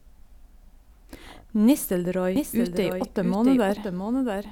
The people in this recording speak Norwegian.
Nistelrooy ute i åtte måneder?